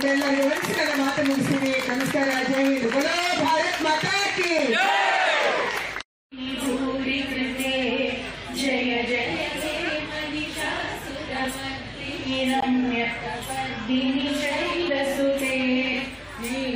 ನಿಮ್ಮೆಲ್ಲರಿಗೂ ನನ್ನ ಮಾತು ಮುಗಿಸ್ತೀನಿ ನಮಸ್ಕಾರ ಜೈ ಹಿಂದ್ ಭಾರತ್ ಮಾತಾಡಿ